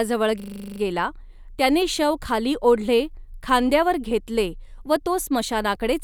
झाडाजवळ गेला, त्याने शव खाली ओढले, खांद्यावर घेतले व तो स्मशानाकडे